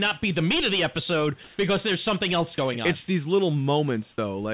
not be the meat of the episode because there's something else going on. It's these little moments though, like